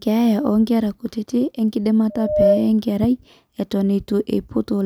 keeya oonkera kutitik; enkidimata peeye enkerai eton eitu eiput